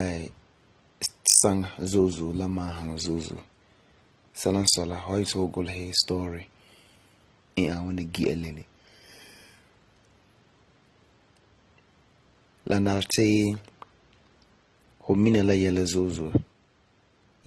la saŋa zo'e zo'e la maaseŋɔ zo'e zo'e. Sɛla n sɔi la, fu san yeti fu gulesɛ story n ani gi'a leni, la nari ti fu mina la yɛla zo'e zo'e.